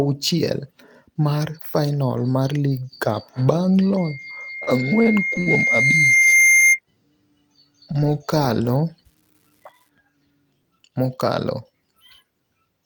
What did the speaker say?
auchiel mar final mar League Cup bang' loyo ang'wen kuom abich mokalo -